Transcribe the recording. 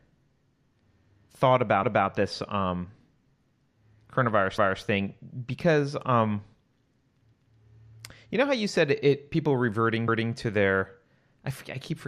thought about this um, coronavirus thing because um, you know how you said it? People reverting to their, I, keep